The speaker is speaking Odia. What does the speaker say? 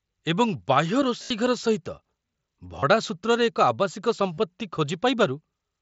ଏବଂ ବାହ୍ୟ ରୋଷେଇ ଘର ସହିତ ଭଡ଼ା ସୂତ୍ରରେ ଏକ ଆବାସିକ ସମ୍ପତ୍ତି ଖୋଜି ପାଇବାରୁ